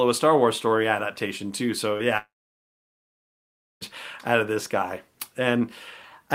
a Star Wars story adaptation too. So yeah, out of this guy. And